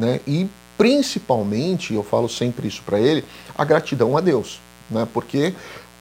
né? E principalmente, eu falo sempre isso para ele, a gratidão a Deus, né? Porque